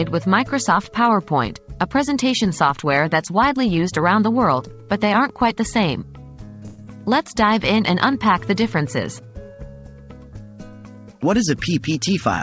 with Microsoft PowerPoint, a presentation software that's widely used around the world, but they aren't quite the same. Let's dive in and unpack the differences. What is a PPT file?